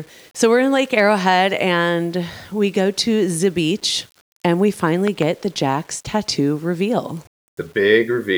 So we're in Lake Arrowhead and we go to the beach and we finally get the Jax tattoo reveal. The big